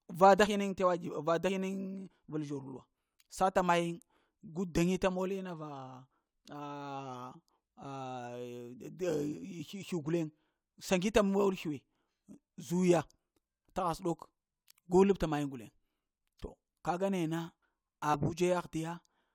Va da hiŋyiŋ t’ wa tve va da hiŋyiŋ vel zhul luwa. Sa ta mayiŋ gu dani ta mol ma va, va ahhh, ahhh, ahhh gsliw guleŋ. Saŋyita mol sliwi, zuya. Taha s'ɗok gu labta mayiŋ guleŋ, to ka ga naya na a abuja ya ahdiya,